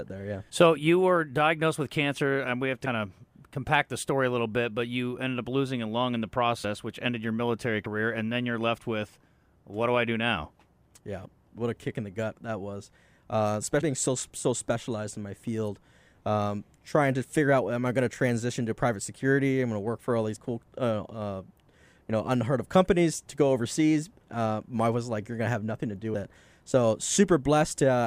there, yeah. So you were diagnosed with cancer, and we have to kind of compact the story a little bit, but you ended up losing a lung in the process, which ended your military career, and then you're left with, what do I do now? Yeah what a kick in the gut that was, uh, especially being so so specialized in my field. Um, trying to figure out am I going to transition to private security? I'm going to work for all these cool, uh, uh, you know, unheard of companies to go overseas. Uh, was like, you're going to have nothing to do it. So super blessed to